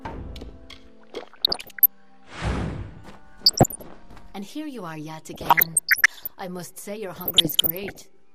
And here you are yet again. I must say your hunger is great.